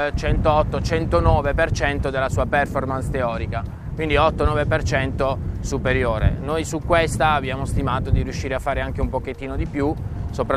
108-109% della sua performance teorica, quindi 8-9% superiore. Noi su questa abbiamo stimato di riuscire a fare anche un pochettino di più